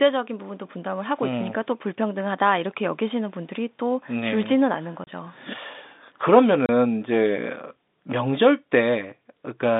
경제적인 부분도 분담을 하고 음. 있으니까 음. 또 불평등하다 이렇게 여기시는 분들이 또 네. 줄지는 않은 거죠. 그러면은 이제 명절 때 그러니까